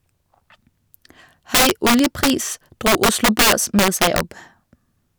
Høy oljepris dro Oslo Børs med seg opp.